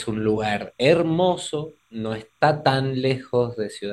un lugar hermoso, no está tan lejos de Ciudad